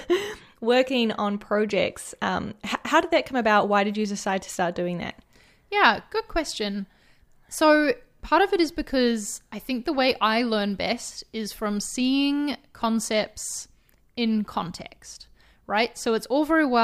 working on projects. Um, h- how did that come about? Why did you decide to start doing that? Yeah, good question. So part of it is because I think the way I learn best is from seeing concepts in context, right? So it's all very